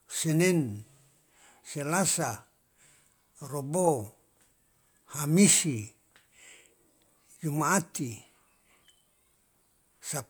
Senen selasa robo hamisi juma'ati